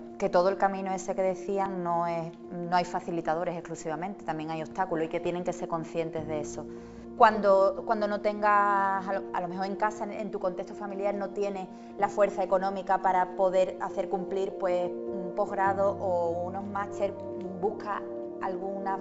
Que todo el camino ese que decían no, es, no hay facilitadores exclusivamente, también hay obstáculos y que tienen que ser conscientes de eso. Cuando, cuando no tengas, a lo, mejor en casa, en, tu contexto familiar, no tienes la fuerza económica para poder hacer cumplir pues, un posgrado o unos máster, busca alguna